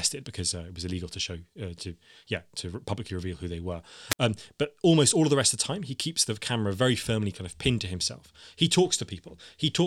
arrested because uh, it was illegal to show uh, to yeah to publicly reveal who they were. Um, but almost all of the rest of the time, he keeps the camera very firmly kind of pinned to himself. He talks to people. He talks